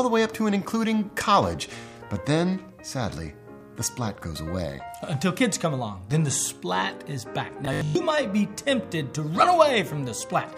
the way up to and including college. But then, sadly, the splat goes away. Until kids come along, then the splat is back. Now you might be tempted to run away from the splat.